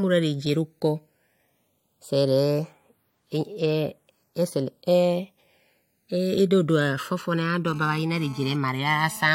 ora reje rukor sere ee esele edodoa fofone ado ba bha yina reje remare ara sa